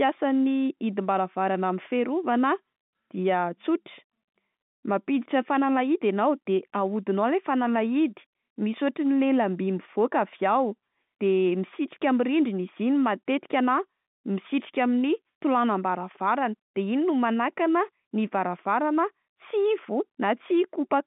fiasan'ny hidim-baravarana amin'ny fiarovana dia tsotra, mampiditra fanalahidy ianao de ahodinao ilay fanalahidy, misy otriny lelambay mivoaka avy ao de misitrika amin'ny rindrina izy iny matetika na misitrika amin'ny tolanam-baravarana de iny no manakana ny varavarana tsy hivoa na tsy hikopaka.